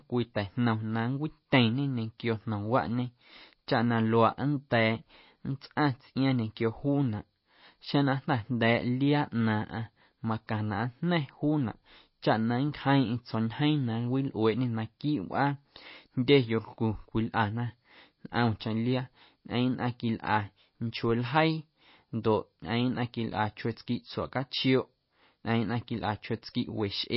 cwii tajnom na nncwityeⁿñe ñequio jnomwaꞌñe chaꞌ na luaaꞌ nnda̱a̱ nntsꞌaⁿ tsꞌiaaⁿ ñequio juunaꞌ xeⁿ na jnda̱ jnda̱a̱ꞌ liaaꞌnaaⁿꞌaⁿ macaⁿnaꞌ aajna̱ⁿ juunaꞌ chaꞌ na nncjeeⁿꞌeⁿ tsjo̱ꞌñjeeⁿ na nncwilꞌueeꞌñe naquiiꞌ wꞌaa, jndye yolcu cwilꞌana nꞌomcheⁿ liaa, ñꞌeeⁿꞌ nnꞌaⁿ quilꞌa nchuee ljeii ndoꞌ ñꞌeeⁿ nnꞌaⁿ quilꞌa chueetsquiꞌ tsuaꞌcachioꞌ, ñꞌeeⁿ nnꞌaⁿ quilꞌa chuee tsquiꞌ we xꞌe